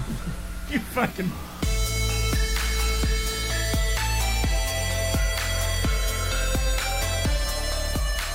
You fucking...